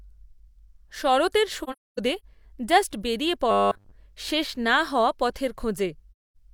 শরতের সোনারোদে জাস্ট বেরিয়ে পড়া, শেষ, না হওয়া পথের খোঁজে